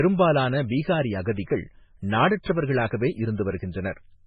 பெரும்பாலான பீஹாரி அகதிகள் நாடற்றவர்களாகவே இருந்து வருகின்றனர்.